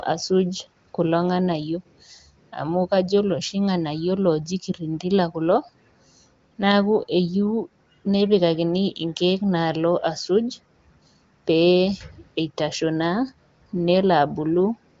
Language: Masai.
peloasuj kulo nganayio amu nanu kajo nanu iloshi nganayio loji kirindila kulo neku eyieu nepikakini inkiek nalo asuj pee eitasho naa nelo abulu